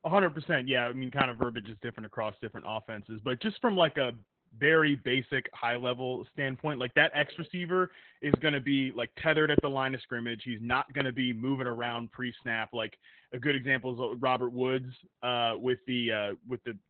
100% yeah i mean kind of verbiage is different across different offenses but just from like a very basic high level standpoint like that x receiver is going to be like tethered at the line of scrimmage he's not going to be moving around pre-snap like a good example is uh, robert woods uh, with the uh, with the